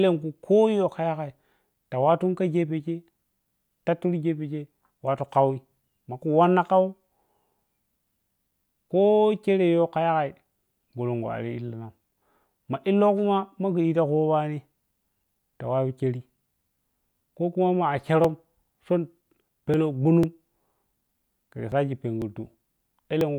koyow ka yagai ta wattun ka gefen chei tattiru gefen chei ka kawai manu wanna kawow ko dero yawka yagai golongo ar elli nan ma illow kuma maku dita kobani ta wani cheri ko kuma ma cheme son pelou, gbunum kursake pengurtu elenku